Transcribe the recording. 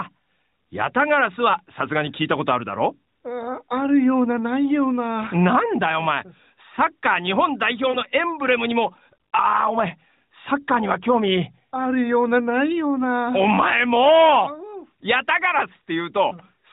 なヤタガラスはさすがに聞いたことあるだろああるようなないようななんだよお前サッカー日本代表のエンブレムにもああお前サッカーには興味あるようなないようなお前もうヤタガラスっていうと、